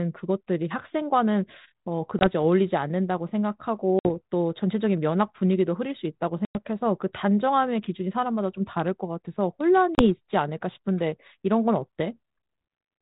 그것들이 학생과는 어, 그다지 어울리지 않는다고 생각하고 또 전체적인 면학 분위기도 흐릴 수 있다고 생각해서 그 단정함의 기준이 사람마다 좀 다를 것 같아서 혼란이 있지 않을까 싶은데 이런 건 어때?